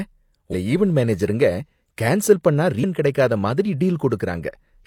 event மேனேஜருங்க cancel பண்ணா refund கிடைக்காத மாதிரி டீல் கொடுக்கறாங்க,